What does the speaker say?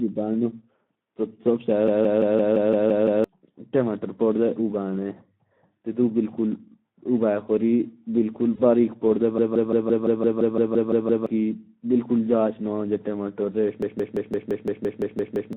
बनाना है तो उसमें की मात्रा का ज़्यादा ध्यान देना है। और पानी का तो ख़ासकर